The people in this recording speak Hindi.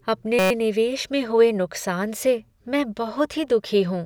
अपने निवेश में हुए नुकसान से मैं बहुत ही दुखी हूँ।